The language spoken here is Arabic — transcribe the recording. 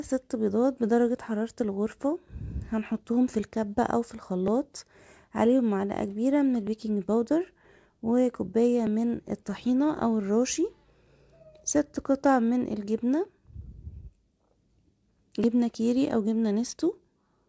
ست بيضات بدرجة حرارة الغرفة هنحطهم في الكبة او في الخلاط عليهم معلقة كبيرة من البيكنج باودر وكوباية من الطحينة أو الراشي ست قطع من الجبنة جبنة كيري أو جبنة نستو